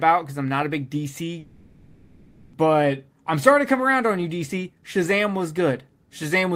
about because I'm not a big DC but I'm starting to come around on you, DC. Shazam was good. Shazam was